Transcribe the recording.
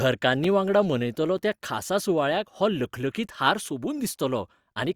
घरकान्नी वांगडा मनयतलो त्या खासा सुवाळ्याक हो लखलखीत हार सोबून दिसतलो, आनी